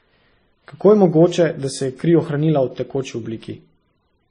Kako je mogoče, da se je kri ohranila v tekoči obliki?